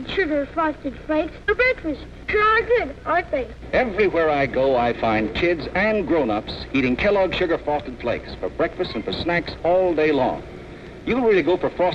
sugar frosted flakes for breakfast. Sure are good, aren't they? Everywhere I go, I find kids and grown-ups eating Kellogg's Sugar Frosted Flakes for breakfast and for snacks all day long. You'll really go for Frosted